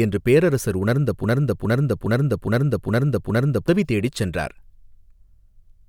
என்று பேரரசர் உணர்ந்தபோது, உதவிதேடிச் சென்றார்.